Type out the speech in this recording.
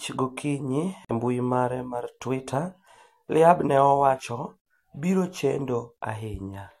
go kinyi mbui mare mar Twitter Tlaib ne owacho " biro chendo ahinya"